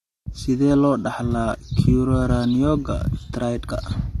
Sidee loo dhaxlaa Currarinoga triadka?